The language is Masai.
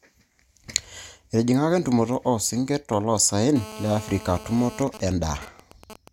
etijing'aka entumoto oo sinkir toloosaen le africa tumoto edaa.